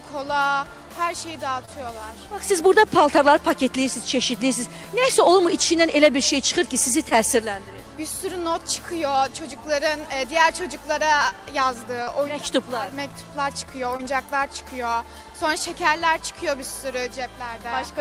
kola, her şeyi dağıtıyorlar. Bax, siz burada paltarları paketləyirsiniz, çeşidləyirsiniz. Nəysə olur mu içindən elə bir şey çıxır ki, sizi təsirləndirir? bir sürü not çıkıyor çocukların e, diğer çocuklara yazdığı Mektuplar. mektuplar çıkıyor, oyuncaklar çıkıyor. Sonra şekerler çıkıyor bir sürü ceplerde. Başka